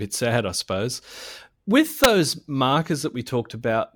bit sad, I suppose with those markers that we talked about